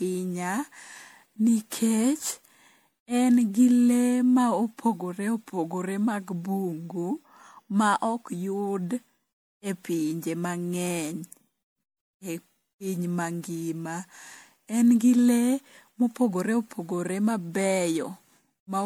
ahinya nikech en gi lee ma opogore opogore mag bungu maokyud e pinje mang'eny e piny mangima. En gi lee mopogore opogore mabeyo ma..